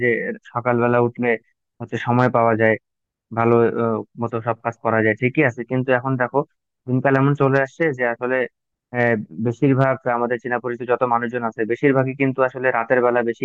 যে সকালবেলা উঠলে হচ্ছে সময় পাওয়া যায় ভালো আহ, মতো সব কাজ করা যায় ঠিকই আছে কিন্তু এখন দেখো দিনকাল এমন চলে আসছে যে আসলে আহ, বেশিরভাগ আমাদের চেনা পরিচিত যত মানুষজন আছে বেশিরভাগই কিন্তু আসলে রাতের বেলা বেশি